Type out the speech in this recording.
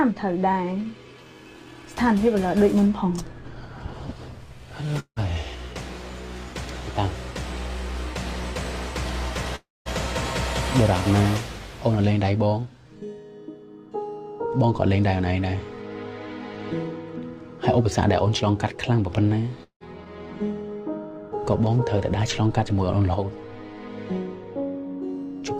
ាមិនត្រូវដែរស្ថានភាពឥឡូវដូចមុនផងើយតាំងបរាណាអូននៅលេងដៃបងបងក៏លេងដៃអូនឯងដែរហើយឧបសគ្គដែលអូនឆ្លងកាត់ខ្លាំងប៉ុណ្ណាក៏បងត្រូវតែដើរឆ្លងកាត់ជាមួយអូនរហូត chụp